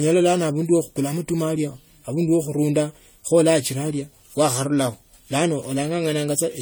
nonyola bulano abundi ba khukula amatuma alya alingi ban khurinda kho achila alyawakharubo bulano ulangangana